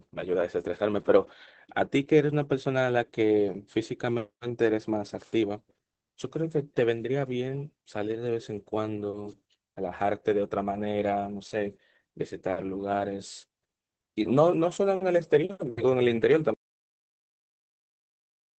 me ayuda a desestresarme, pero a ti que eres una persona a la que físicamente eres más activa, yo creo que te vendría bien salir de vez en cuando, relajarte de otra manera, no sé, visitar lugares, y no, no solo en el exterior, digo, en el interior también,